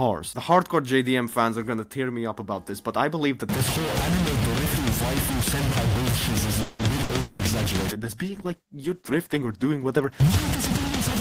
cars course. The hardcore JDM fans are gonna tear me up about this, but I believe that this whole anime waifu senpai bullshit is bit over-exaggerated being like, you're drifting or doing whatever. Why does it always have